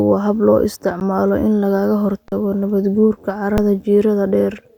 waa hab loo isticmaalo in lagaga hortago nabaadguurka carrada jiirada dheer.